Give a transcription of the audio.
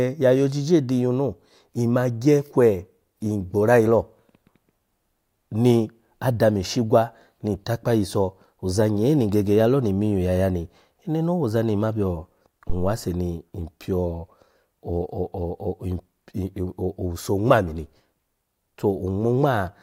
ya yo ojije di iyun lo, nma gye kwe ngbo orayi lo, ni adami eshi gwa ni ntakpa nyiso, oza nyee ni gege ya lo ni nmi iyun ya ni, eneni owoza ni nma byo nwase ni npyo o-o-o-o-i owuso ngma ami ni. To ongmo